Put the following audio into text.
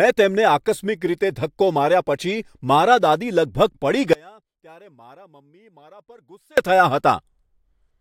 મેં તેમને આકસ્મિક રીતે ધક્કો માર્યા પછી મારાં દાદી લગભગ પડી થયાં હતાં.